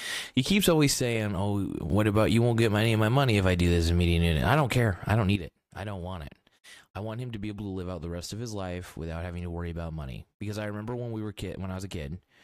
He keeps always saying, "Oh, what about you? Won't get any of my money if I do this as a unit." I don't care. I don't need it. I don't want it. I want him to be able to live out the rest of his life without having to worry about money. Because I remember when we were kid, when I was a kid,